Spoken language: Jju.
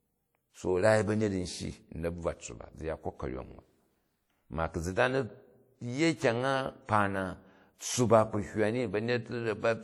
So raai ba̱nyet n shyi n nabvwa tssup a, zi ya kok ka̱nyong ba. Ku ku da ni ya kyang a kpa na, tssup a ku hywa ni, ba̱nyet a̱bat